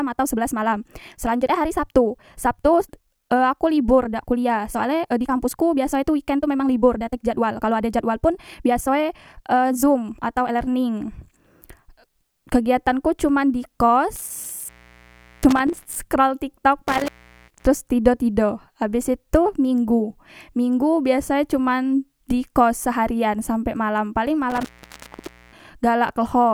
atau sebelas malam selanjot e hari sabtu sabtu e aku libor dak kuliah soale e di kampusku biaso e tu weekend tu memang libor dak tek jadwal kalo ade jadwal pun biasoe e zoom atau elearning kegiatanku cuma di kos scroll tiktok teros tido habis itu minggu minggu biaso e cuman dikos seharian sampek malam paling malam galak kleho